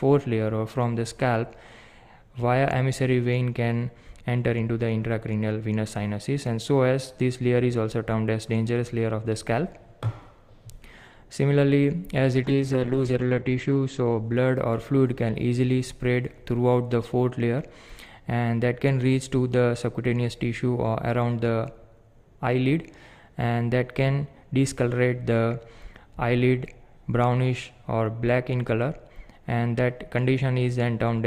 fourth layer or from the scalp via emissary vein can enter into the intracranial venous sinuses and so as this layer is also termed as dangerous layer of the scalp similarly as it is a loose areolar tissue so blood or fluid can easily spread throughout the fourth layer and that can reach to the subcutaneous tissue or around the eyelid and that can discolorate the eyelid brownish or black in color and that condition is then termed